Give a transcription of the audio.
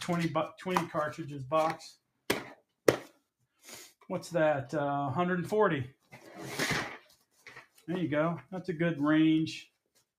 20, 20 cartridges box. What's that, uh, 140. There you go, that's a good range.